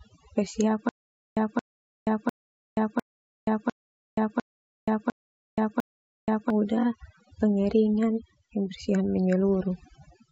Persiapkan noda, pengeringan, pembersihan menyeluruh.